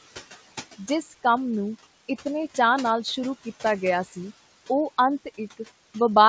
ਜਿਸ ਕੰਮ ਨੂੰ ਇਤਨੇ ਚਾਅ ਨਾਲ ਸ਼ੁਰੂ ਕੀਤਾ ਗਿਆ ਸੀ, ਉਹ ਅੰਤ ਇਕ ਵਬਾਲ